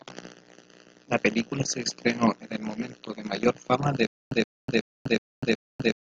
La película se estrenó en el momento de mayor fama de